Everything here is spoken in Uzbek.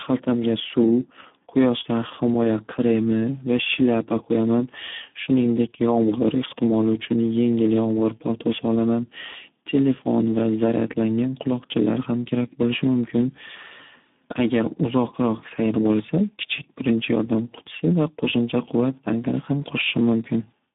haltamga suv va quyoshdan himoya kremi va shlyapa qo'yaman shuningdek yomg'ir ehtimoli uchun yengil yomg'ir palto solaman telefon va zaryadlangan quloqchinlar ham kerak bo'lishi mumkin agar uzoqroq sayir bo'lsa kichik birinchi yordam qutisi va qo'shimcha quvvat bankini ham qo'shishim mumkin.